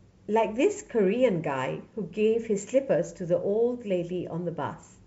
like this Korean guy who gave his slippers to the old lady on the bus